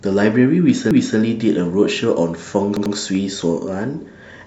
The Library recently did A roadshow on Fong Swee Suan